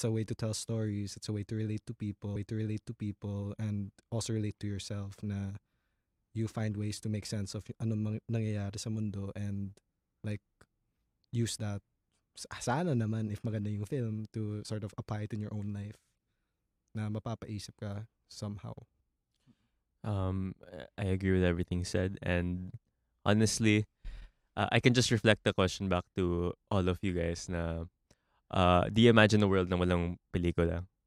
a way to tell stories it's a way to relate to people and also relate to yourself na you find ways to make sense of ano mang- nangyayari sa mundo and like use that ah, sana naman if maganda yung film to sort of apply it in your own life na mapapaisip ka somehow. Um, I agree with everything said, and honestly, uh, I can just reflect the question back to all of you guys. Na, uh, do you imagine a world na walang pelikula?